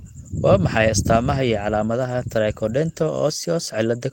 Waa maxay astamaha iyo calaamadaha Tricho dento osseous cillada